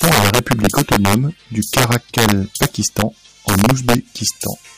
à la république autonome du Karakalpakistan en Ouzbékistan.